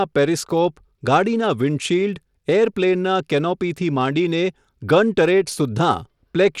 periscope, ગાડીનાં windshield, air પ્લેનનાં કેનોપીથી માંડીને ગન ટરેટ સુદ્ધાં, પ્લેક્ષી